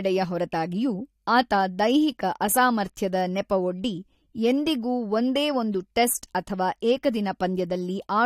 ಹೊರತಾಗಿಯೂ, ಆತ ದೈಹಿಕ ಅಸಾಮರ್ಥ್ಯದ ನೆಪವೊಡ್ಡಿ ಎಂದಿಗೂ ಒಂದೇ ಒಂದು ಟೆಸ್ಟ್ ಅಥವಾ ಏಕದಿನ ಪಂದ್ಯದಲ್ಲಿ